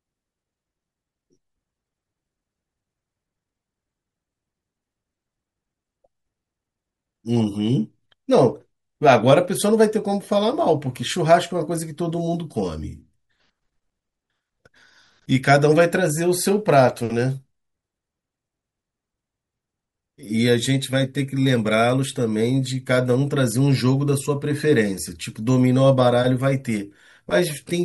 Uhum. Não, agora a pessoa não vai ter como falar mal, porque churrasco é uma coisa que todo mundo come. E cada um vai trazer o seu prato, né? E a gente vai ter que lembrá-los também de cada um trazer um jogo da sua preferência. Tipo, dominó, baralho vai ter. Mas tem